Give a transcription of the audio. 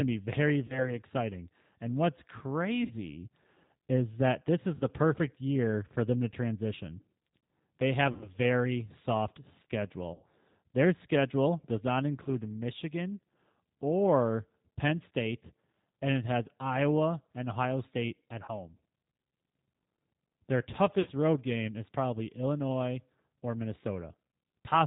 to be very, very exciting. And what's crazy is that this is the perfect year for them to transition. They have very soft schedule. Their schedule does not include Michigan or Penn State, and it has Iowa and Ohio State at home. Their toughest road game is probably Illinois or Minnesota,